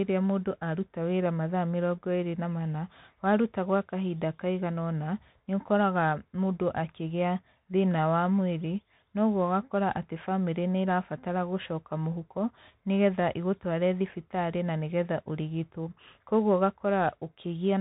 rĩrĩa mũndũ aruta wĩra mathaa mĩrongo ĩrĩ na mana, waruta gwa kahinda kaigana ũna, nĩ ũkoraga mũndũ akĩgĩa thĩna wa mwĩrĩ, na ũguo ũgakora atĩ bamĩrĩ nĩ ĩrabatara gũcoka mũhuko, nĩgetha ĩgũtware thibitarĩ na nĩgetha ũrigitwo. Kũguo ũgakora ũkĩgiana